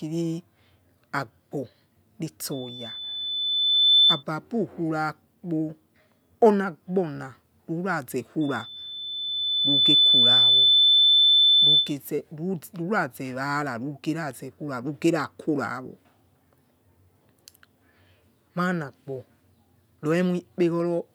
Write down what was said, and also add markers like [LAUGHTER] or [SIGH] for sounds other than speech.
erakiragbonitoya ababukurakpo ona gbona rurazekura nugekurawo rugezerurazewara rugera kurawo [HESITATION] managbo roi emoi kpegoro